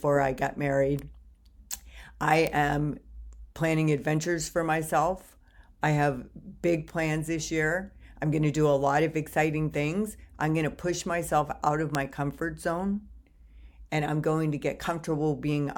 I got married I am planning adventures for myself. I have big plans this year. I'm going to do a lot of exciting things. I'm going to push myself out of my comfort zone and I'm going to get comfortable being